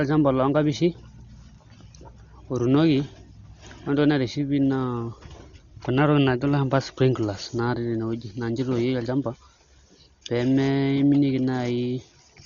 olchamba loonkapishi otuunoki. Ore entoki naitiship pii naa kuna tokitin naajo ilashumba sprinklers naatii enewueji naa ninche itookieki olchamba pee mee iminieki naai